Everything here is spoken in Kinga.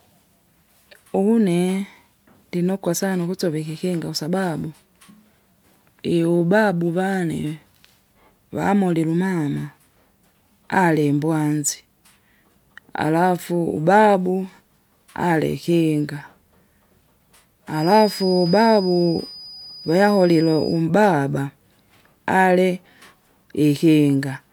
une ndinokwa sana ukusova ikikinga kwasababu, iubabu vane vamulila umama alimbwanzi, alafu babu alikinga, alafu babu weyaholile umbaba, ali- ikinga,